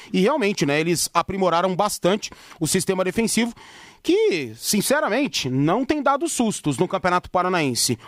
e realmente, né, eles aprimoraram bastante o sistema defensivo, que, sinceramente, não tem dado sustos no Campeonato Paranaense.